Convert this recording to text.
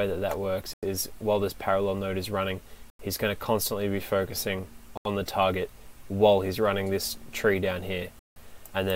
that that works is while this parallel node is running he's going to constantly be focusing on the target while he's running this tree down here and